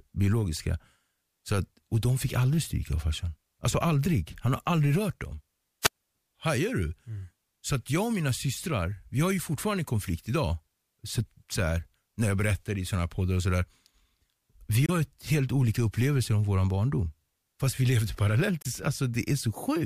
biologiska. Så att, och de fick aldrig stryk av farsan. Alltså aldrig. Han har aldrig rört dem. Hajar du? Mm. Så att jag och mina systrar, vi har ju fortfarande konflikt idag så, så här, när jag berättar i sådana poddar och sådär. Vi har ett helt olika upplevelser om vår barndom. Fast vi levde parallellt. Alltså det är så sjukt.